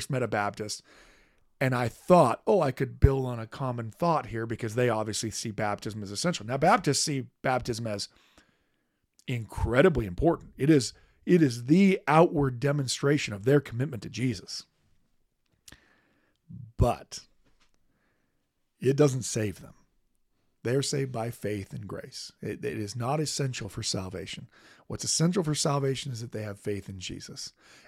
met a Baptist and I thought, oh, I could build on a common thought here because they obviously see baptism as essential. Now, Baptists see baptism as incredibly important. It is it is the outward demonstration of their commitment to Jesus but it doesn't save them. They are saved by faith and grace. It, it is not essential for salvation. What's essential for salvation is that they have faith in Jesus.